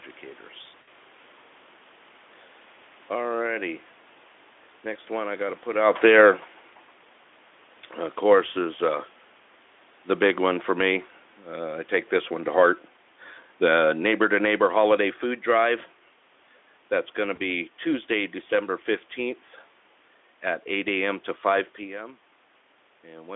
educators. Alrighty. Next one I got to put out there, of course, is uh, the big one for me. Uh, I take this one to heart. The Neighbor to Neighbor Holiday Food Drive. That's going to be Tuesday, December 15th at 8 a.m. to 5 p.m. And